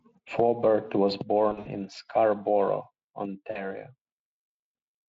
Faubert was born in Scarborough, Ontario.